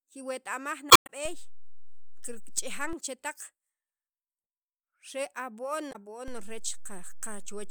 kiweta'maj nab'eey kirch'ijan li chetaq re abono abono re chuwach